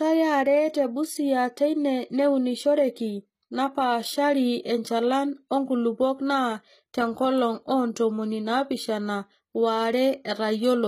yare te Busia teine neunishoreki napaashari enchalan oo nkulupuok naa Te nkolong oo ntomoni naapishana waare etayioloki.